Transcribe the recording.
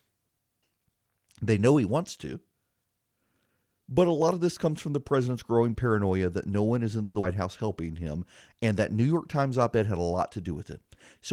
They know he wants to. But a lot of this comes from the president's growing paranoia that no one is in White House helping him, and that New York Times op-ed had a lot to do with it. So